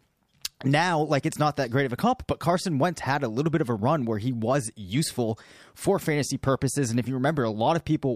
now, like it's not that great of a comp, but Carson Wentz had a little bit of a run where he was useful for fantasy purposes. And if you remember, a lot of people